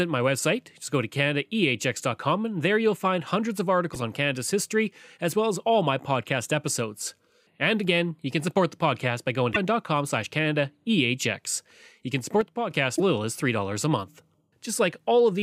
my website. Just go to canadaehx.com, and there you'll find hundreds of articles on Canada's history, as well as all my podcast episodes. And again, you can support the podcast by going patreon.com slash CanadaEHX. You can support the podcast little as $3 a month. Just like all of